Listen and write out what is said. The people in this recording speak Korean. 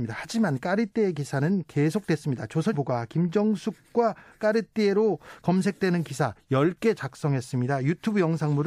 하지만 까르띠에 기사는 계속됐습니다. 조선일보가 김정숙과 까르띠에로 검색되는 기사 10개 작성했습니다. 유튜브 영상물은